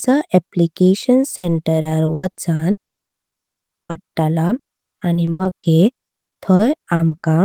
Application centre. रार वैच पडलां आणि मगर थय आमका